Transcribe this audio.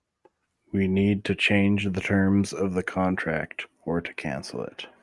We need to change the terms of the contract, or to cancel it